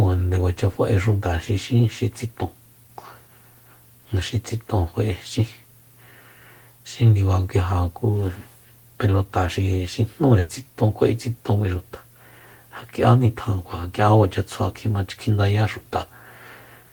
nde kuacha fa'e xuta xi xín xi tsiton xi tsiton fa'e xin ndiba kuija ku pelota xi- xi jnúre tsiton kjua'e tsiton kui xuta ja k'ia nitjankua ja k'ia kuacha tsjua kjima inchya kjindaya xuta